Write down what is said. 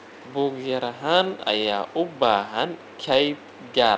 Buug-yarahaan ayaa u baahan kayd gaar